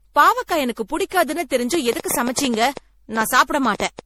பாவக்கா எனக்கு புடிக்காதுனு தெரிஞ்சும் எதுக்கு சமச்சீங்க. நான் சாப்பிட மாட்டேன்